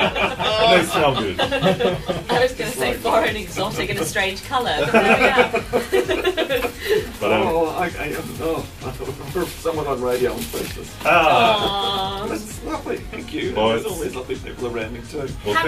they smell good. I was going to say foreign, exotic, and a strange colour. But, but um, oh, I, I, oh, for someone on radio, I'm speechless. Ah, that's lovely. Thank you. Well, There's always lovely people around me too. Well, Happy